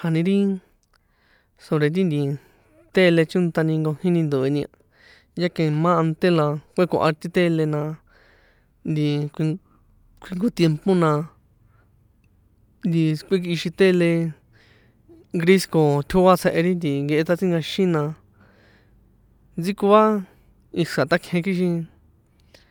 ri, sobre ri nti tele chónṭani nkojíni ndꞌo̱eni a, imá ante la kꞌuekoha ri tele a, nti kui kjui jnko tiempo na nti kue kꞌixin tele gris ko tjóá tsjehe, ri nkehe ṭatsinkaxin na ntsikoa ixra̱ takjen kixin